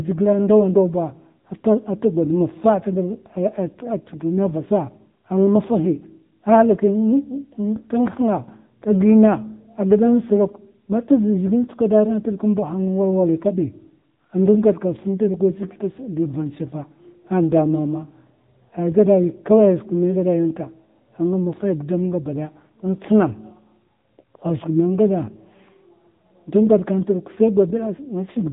Zhigile a ndawa ndawa ba, ta god ma maffa, te duniya avasa. anga maffahi ahalaki tanguh nga, ta gime. a giɓe a ngasa se ɓok,, man zhigile nza tsukoɓ. aranta ambaha nga walwali kabi, ndo gaɓ ando gaɓ skwi n;ta kam away zhigile davana shefe da dinga mama kawai a skwiman ye geɓa antanta nga maffay gudam gaba day anga tsina, nag